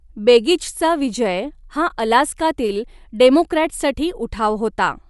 बेगिचचा विजय हा अलास्कातील डेमोक्रॅट्ससाठी उठाव होता.